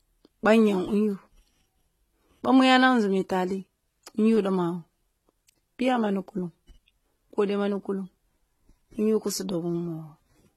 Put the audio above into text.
banyam in yu bamu yana nzumi tai in yu doma wun, piya ma ni kullung, kode ma ni kullung in yu kwi dob mogho